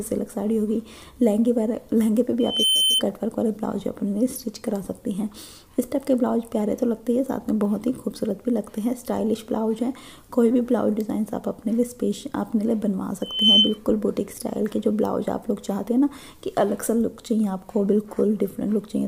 silk sari होगी लहंगे वगैरह लहंगे पे भी आप इस टाइप के कटवर्क वाले ब्लाउज अपने स्टिच करा सकती हैं इस टाइप के ब्लाउज प्यारे तो लगते हैं साथ में बहुत ही खूबसूरत भी लगते हैं स्टाइलिश ब्लाउज हैं कोई भी ब्लाउज डिज़ाइन आप अपने लिए स्पेश अपने लिए बनवा सकते हैं बिल्कुल बुटीक स्टाइल के जो ब्लाउज आप लोग चाहते हैं ना कि अलग सा लुक चाहिए आपको बिल्कुल डिफरेंट लुक चाहिए